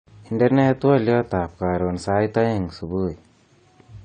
Indenee twoliotab karon sait aeng subui